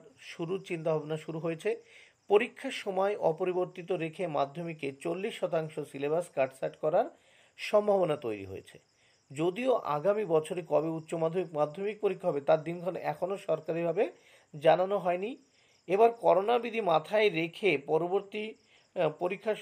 শুরু চিন্তাভাবনা শুরু হয়েছে পরীক্ষার সময় অপরিবর্তিত রেখে মাধ্যমিকে চল্লিশ শতাংশ সিলেবাস কাটসাট করার সম্ভাবনা তৈরি হয়েছে যদিও আগামী বছরে কবে উচ্চ মাধ্যমিক মাধ্যমিক পরীক্ষা হবে তার দিনক্ষণ এখনও সরকারিভাবে জানানো হয়নি এবার করোনাবিধি মাথায় রেখে পরবর্তী পরীক্ষাসূচি